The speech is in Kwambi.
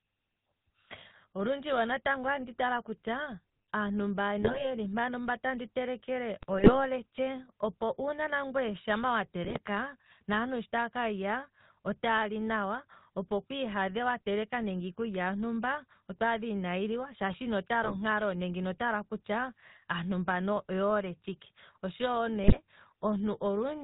olundji ohandi tala kutya, aantu mbano yeli mpano andika telekela oye hole tshee, opo uuna nangweye sho wateleka aantu sho taa kalya, otaali nawa, opo kwii hadhe wa teleka iikulya yontumba ndele twaadha inayi liwa shaashi ino tala onkalo nenge ino tala kutya, aantu mbano oye hole tshike, otsho ne olundji,